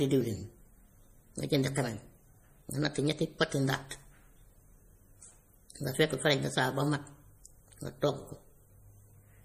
diwlin, nga jënd xeme, natt ñetti poti ndàtt nga sotti fële ñu saaf ba mu mat, nga togg ko